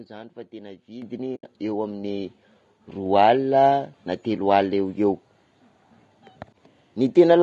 zany fa tena vidiny, eo amin'ny roa alina na telo alina eoeo, ny tena